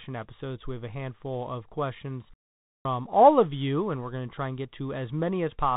episode. So we have a handful of questions from all of you, and we're going to try and get to as many as